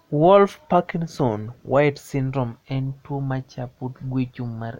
Wolff Parkinson White syndrome en tuo machapo gwecho mar